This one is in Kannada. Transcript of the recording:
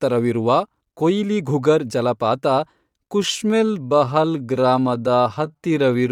ಎತ್ತರವಿರುವ, ಕೊಯಿಲಿಘುಗರ್ ಜಲಪಾತ ಕುಶ್ಮೆಲ್ ಬಹಲ್ ಗ್ರಾಮದ ಹತ್ತಿರವಿರುವ